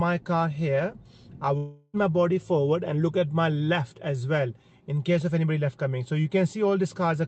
my car here. I would my body forward and look at my left as well in case of anybody left coming. So you can see all these cars are